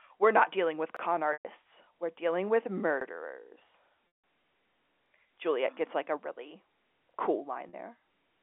We're not dealing with con artists, we're dealing with murderers. Juliet gets like a really cool line there.